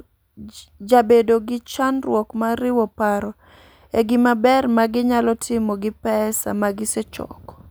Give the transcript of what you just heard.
jabedo gi chandruok mar riwo paro e gima ber ma ginyalo timo gi pesa magisechoko.